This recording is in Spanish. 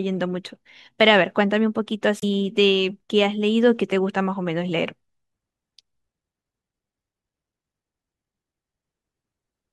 leyendo mucho. Pero a ver, cuéntame un poquito así de qué has leído, qué te gusta más o menos leer.